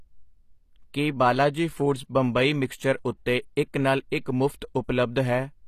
ਕੀ Balaji foods Bombay mixture ਉੱਤੇ ਇੱਕ ਨਾਲ ਇੱਕ ਮੁਫਤ ਉਪਲਬਧ ਹੈ?